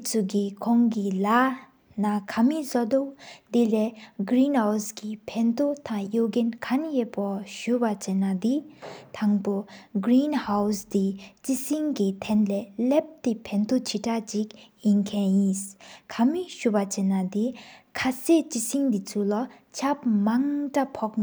དེད་ཆུ་ གི་ཀོང གི་ལ། ན་ གཏོར་མ་ཡ་བདེ་ཨིཊ་ སྒྲོན་ ཁང་གི་། ཕེནཏྲི་ ཐང་ ཡུག་ གིས་ བཀན་ ཡེ་པོ་། སྤུ་ཝ་ ཆེ་ ན་ དི་ ཐང་གོའང་ སྒྲོན་ ཁང་ དེ་། ཅེ་སིན་ གི་ ཐེན་ ལེཾ་ ལབ་ཏེ་ སྦུད་ ཅེ་ཏ་ ཕྲིནཀེན་། ཆིག་ སྤྱི་ཙམ་མ་ཡེ་སྤུ་ཝ་ ཆེ་ ན་དི་ཁ་སི་ ཅེ་སེན་ ལོ་། ཕྱི་ཐ་མང་པོ་ བོཀེ་